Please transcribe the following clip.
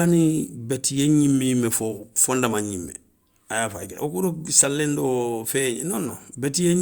kouwani bétiyé gnimé yimé fondament gnimé, ayafayiké wokoudo salé ndo féyé nono bétiyé